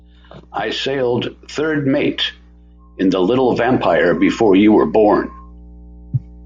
I sailed third mate in the little Vampire before you were born.